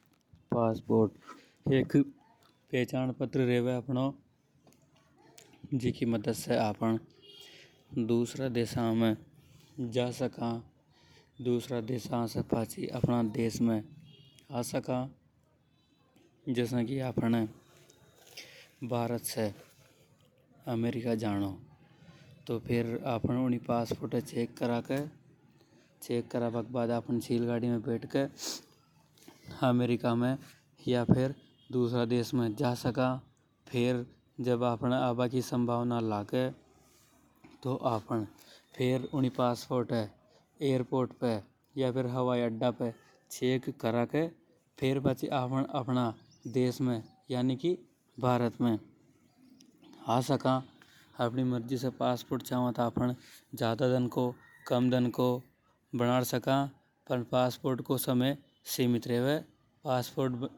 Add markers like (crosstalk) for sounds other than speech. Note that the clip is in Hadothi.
पासपोर्ट एक पहचान पत्र रेवे जीकी (noise) मदद से आफ़न दूसरा देशना में जा-आ सका। दूसरा देशा से पाछी आ सका। जसा की आफ़न ये अमेरिका जानो तो आपन ऊ पासपोर्ट ये चैक करा के, फेर छील गाड़ी में बैठ के (noise) आफ़न अमेरिका जा सका। फेर आफ़न ये आबा की संभावना लागे तो आफ़न उन पासपोर्ट ये, एयरपोर्ट पे, या हवाई हड्डा पे चेक करा के। पाछी आपन अपना देश यानि भारत आ सका। अपनी (noise) मर्जी से आपन पासपोर्ट ये कम दन को, या ज्यादा दन को बनाड़ सका। पण पासपोर्ट को समय सीमित रेवे। (unintelligible)